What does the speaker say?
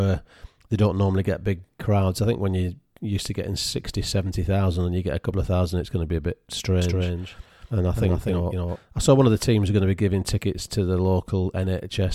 where they don't normally get big crowds. I think when you're used to getting 60, 70,000 and you get a couple of thousand, it's going to be a bit strange. And I think, you know, I saw one of the teams are going to be giving tickets to the local NHS